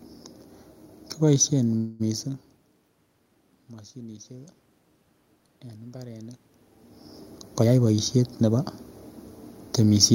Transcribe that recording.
kiboishen mising moshinishek en mbarenik koyai boishet nepo temishiet